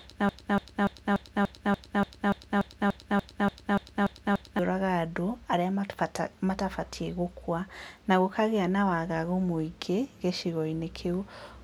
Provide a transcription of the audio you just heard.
ikĩũraga andũ arĩa matibatie gũkua na gũkagĩa na wagagu mũingĩ thĩinĩ wa gĩcigo kĩu,